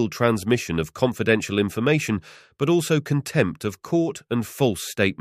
transmission of confidential information, but also contempt of court and false statements.